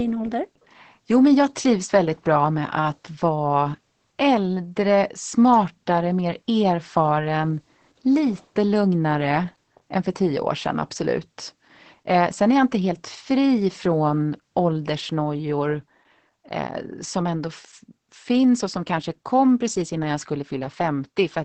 din ålder? Jo, men jag trivs väldigt bra med att vara äldre, smartare, mer erfaren, lite lugnare än för tio år sedan, absolut. Eh, sen är jag inte helt fri från åldersnojor eh, som ändå finns och som kanske kom precis innan jag skulle fylla 50 för att